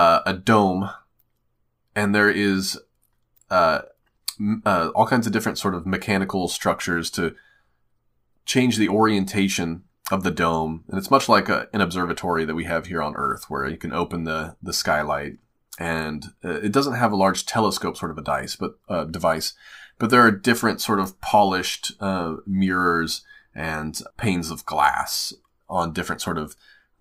uh, a dome, and there is uh, uh, all kinds of different sort of mechanical structures to change the orientation of the dome, and it's much like a, an observatory that we have here on Earth, where you can open the the skylight, and uh, it doesn't have a large telescope sort of a dice, but uh, device, but there are different sort of polished uh, mirrors and panes of glass on different sort of